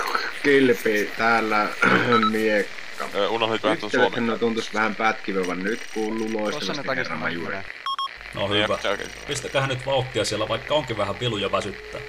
Kilpi täällä miekka. unohdit vähän tuon suomen. Nyt tuntuis vähän pätkivävän. nyt kuuluu loistavasti herran juuri. No hyvä. Pistäköhän nyt vauhtia siellä, vaikka onkin vähän piluja väsyttää.